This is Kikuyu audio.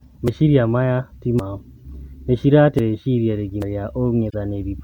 Meshiria maya tima maa, nishiratee reshiria rigima ria ung'ethaniri